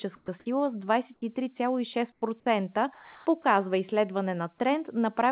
сила с 23,6%, показва изследване на тренд, направено